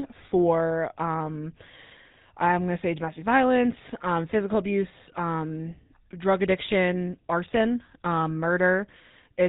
for um, I'm gonna say domestic violence, um, physical abuse, um, drug addiction, arson, um, murder. It's